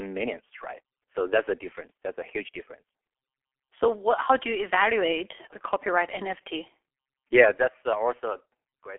millions, right? So that's a difference. That's a huge difference. So, what, how do you evaluate the copyright NFT? Yeah, that's uh, also a great